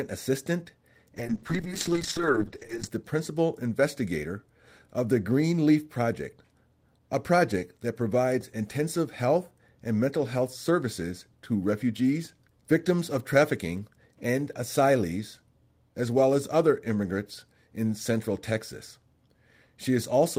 assistant and previously served as the principal investigator of the Green Leaf Project, a project that provides intensive health and mental health services to refugees, victims of trafficking, and asylees, as well as other immigrants in central Texas. She is also